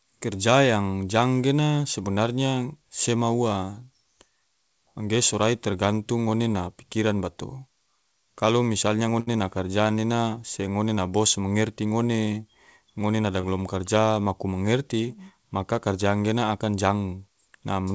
Kerja yang jang gena sebenarnya sema ua, angge sorai tergantung ngone na pikiran bato, kalu misalnya ngone karja nena se ngone na bos mengerti ngone, ngone na dagilom karja maku mengerti maka karja gena akan jang. menurut